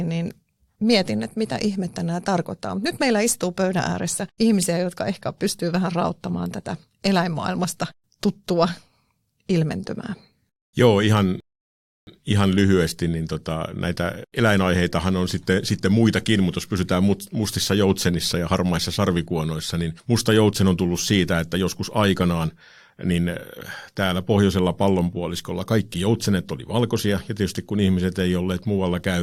niin mietin, että mitä ihmettä nämä tarkoittaa. Mutta nyt meillä istuu pöydän ääressä ihmisiä, jotka ehkä pystyy vähän rauttamaan tätä eläinmaailmasta tuttua ilmentymää. Joo, ihan, ihan lyhyesti, niin tota, näitä eläinaiheitahan on sitten, sitten muitakin, mutta jos pysytään mustissa joutsenissa ja harmaissa sarvikuonoissa, niin musta joutsen on tullut siitä, että joskus aikanaan niin äh, täällä pohjoisella pallonpuoliskolla kaikki joutsenet oli valkoisia, ja tietysti kun ihmiset ei olleet muualla käynyt,